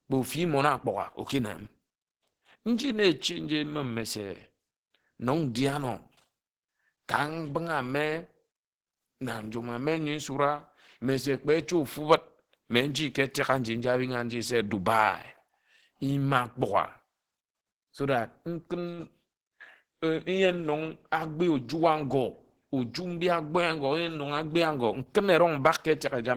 Kpe ofi mmon ágbugha oki nam nji na eji nji eyimi mme se nnon nde áno ka mbinghe ame na njom ame ńyi nsud a mme se ejoe ofu bid mme nji ka etek aji nji abiń-a-se Dubai ńyim ágbugha so that nkún ńyin nno agbe oju ágo nju mbi ágo nnyin nnon agbe ngo nkún erong mbak ka etek ejame